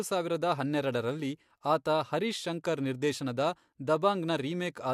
ಸಾವಿರದ ಹನ್ನೆರೆಡರಲ್ಲಿ, ಆತ ಹರೀಶ್ ಶಂಕರ್ ನಿರ್ದೇಶನದ ದಬಾಂಗ್ನ ರೀಮೇಕ್ಆದ